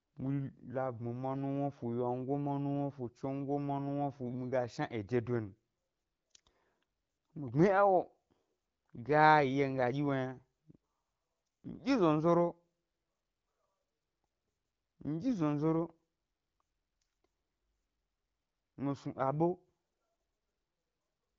Muhni labmi ma nuwna fu, ywango ma nuwna fu tsongo ma nuwna fu mi ga shna ede don, mi gbmi yawo gayi nɗye nga dyi wo yna nɗyi zonzoro, nɗyi zonzoro mi snu aɓe